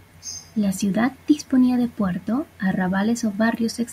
La ciudad disponía de puerto, arrabales o barrios